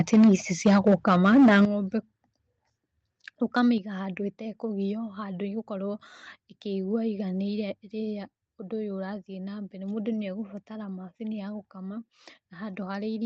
macini ici ciagũkama na ng'ombe. ũkamĩga handũ ĩtekũgio handũ ĩgũkorwo ĩkĩigua ĩganĩire rĩrĩa ũndũ ũrathiĩ na mbere. Mũndũ nĩagũbatara macini yagũkama handũ harĩa